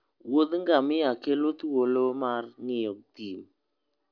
wuodh ngamia kelo thuolo mar ng'iyo thim.